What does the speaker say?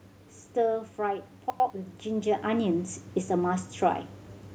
Stir Fry pork with ginger onions is a must try